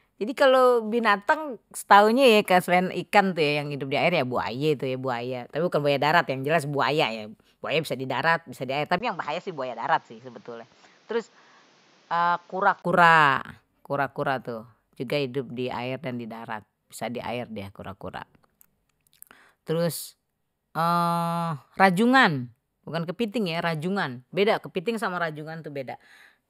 Jadi kalau binatang seahunye ye kalo selain, ikan tuh yang hidup di air ya bu aye itu ya buaya tapi bukan buaya darat, yang jelas buaya ya buaya bisa di darat tapi yang bahaya sih buaya darat sih sebetulnya terus kura-kura, kura-kura hidup di air dan di darat bisa di air ya kura kura terus rajungan bukan kepiting ya, rajungan beda kepiting sama rajungan itu beda